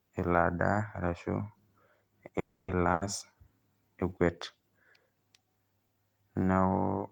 elo adaa ahu eloo ass ekwet neaku